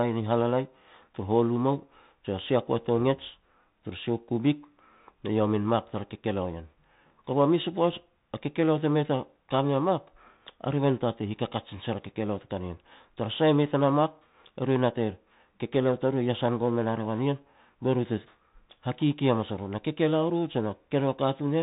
ni halalai turu hualu mou, jia sia ku a tou ngets, turu sia u kuvik. Eiau a min mak tara kekeleo ien. Kova mes u poaj a kekeleo te mei ta ka mea mak, a revan tatei hikakat sil er a kekeleo te ka na ien, tara sah e mei tuan a mak eru natei kekeleo tariru iasan gon me na revan ni ien, be ru te ha kiki hamas ar, na kekeleo ru jea na kekeleo a katun ne